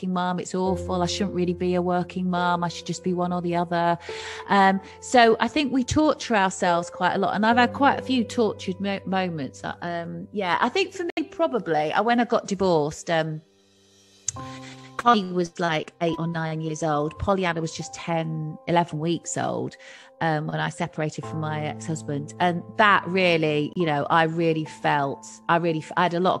mum. It's awful. I shouldn't really be a working mum. I should just be one or the other. Um, so I think we torture ourselves quite a lot. And I've had quite a few tortured mo- moments. Uh, um, yeah, I think for me, probably I, uh, when I got divorced, um, Polly was like eight or nine years old. Pollyanna was just 10, 11 weeks old um, when I separated from my ex husband. And that really, you know, I really felt, I really, I had a lot of